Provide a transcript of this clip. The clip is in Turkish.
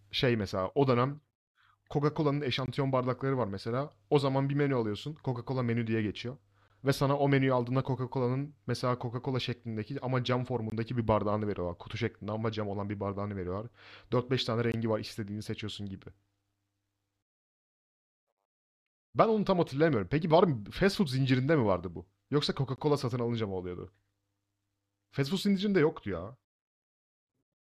şey mesela o dönem Coca-Cola'nın eşantiyon bardakları var mesela. O zaman bir menü alıyorsun. Coca-Cola menü diye geçiyor. Ve sana o menüyü aldığında Coca-Cola'nın mesela Coca-Cola şeklindeki ama cam formundaki bir bardağını veriyorlar. Kutu şeklinde ama cam olan bir bardağını veriyorlar. Dört beş tane rengi var istediğini seçiyorsun gibi. Ben onu tam hatırlayamıyorum. Peki var mı fast food zincirinde mi vardı bu? Yoksa Coca-Cola satın alınca mı oluyordu? Fast food zincirinde yoktu ya.